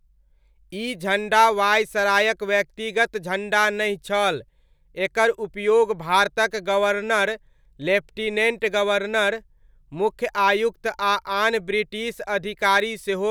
ई झण्डा वायसरायक व्यक्तिगत झण्डा नहि छल, एकर उपयोग भारतक गवर्नर, लेफ्टिनेण्ट गवर्नर, मुख्य आयुक्त आ आन ब्रिटिश अधिकारी सेहो